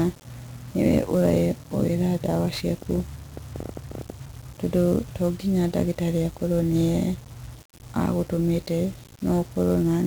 nĩwe ũreyoera ndawa ciaku, tondũ tonginya ndagĩtarĩ akorwo nĩwe agũtũmĩte, noakorwo